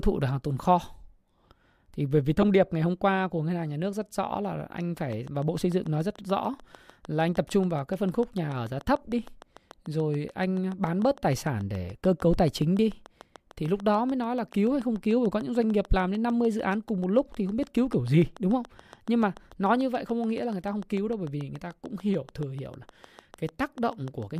thụ được hàng tồn kho thì bởi vì thông điệp ngày hôm qua của ngân hàng nhà nước rất rõ là anh phải và bộ xây dựng nói rất rõ là anh tập trung vào cái phân khúc nhà ở giá thấp đi rồi anh bán bớt tài sản để cơ cấu tài chính đi thì lúc đó mới nói là cứu hay không cứu và có những doanh nghiệp làm đến 50 dự án cùng một lúc thì không biết cứu kiểu gì đúng không nhưng mà nói như vậy không có nghĩa là người ta không cứu đâu bởi vì người ta cũng hiểu thừa hiểu là cái tác động của cái